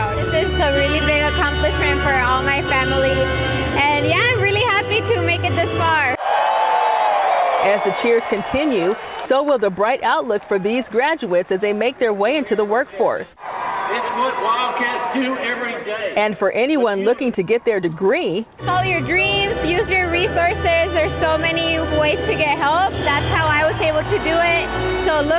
proud. This is a really big accomplishment for all my family. As the cheers continue, so will the bright outlook for these graduates as they make their way into the workforce. It's what Wildcats do every day. And for anyone looking to get their degree, follow your dreams, use your resources. There's so many ways to get help. That's how I was able to do it. So look